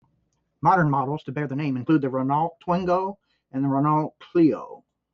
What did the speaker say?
Modern models to bear the name include the Renault Twingo and the Renault Clio.